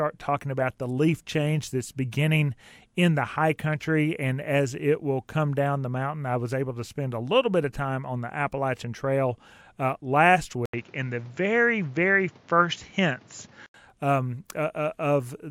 start talking about the leaf change that's beginning in the high country and as it will come down the mountain. I was able to spend a little bit of time on the Appalachian Trail uh, last week, and the very, very first hints um, uh, uh of